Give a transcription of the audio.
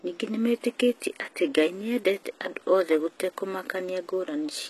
Ningĩ metĩkĩtie atĩ Ngai nĩ endete andũ othe gũtekũmakania ngũrani